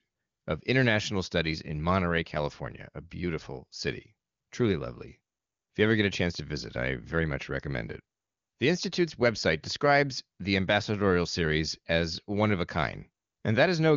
of International Studies in Monterey, California, a beautiful city. Truly lovely. If you ever get a chance to visit, I very much recommend it. The Institute's website describes the ambassadorial series as one of a kind, and that is no